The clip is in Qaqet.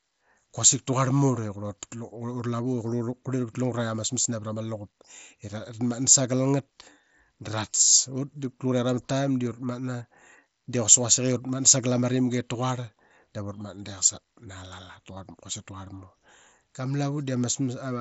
kausik taquarl murl i qarlut ura lavu i qarlira vat lungrera amasmes navrama aluqup. I ratmat nana sangel ngat da ra tasut vat lungreva ama taim de uratmatna de sa na alala kausik taquarl murl. Qatika ma lavu de ra